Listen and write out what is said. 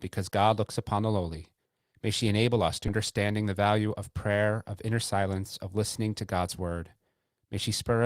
because God looks upon the lowly. May she enable us to understanding the value of prayer, of inner silence, of listening to God's word. May she spur